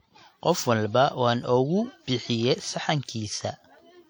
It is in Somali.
Qof walba waan oogu bixiye saxankisa